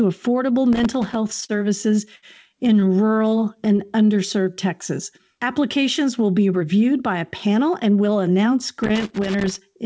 affordable mental health services in rural and underserved Texas. Applications will be reviewed by a panel and will announce grant winners in